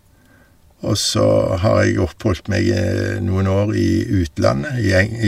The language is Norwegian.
Og så har jeg oppholdt meg noen år i utlandet, i eng